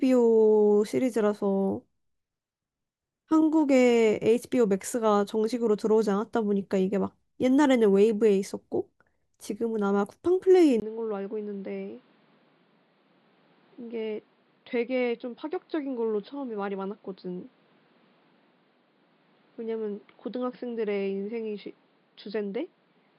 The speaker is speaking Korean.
HBO 시리즈라서 한국에 HBO 맥스가 정식으로 들어오지 않았다 보니까 이게 막 옛날에는 웨이브에 있었고 지금은 아마 쿠팡 플레이에 있는 걸로 알고 있는데 이게 되게 좀 파격적인 걸로 처음에 말이 많았거든. 왜냐면 고등학생들의 인생이 주, 주제인데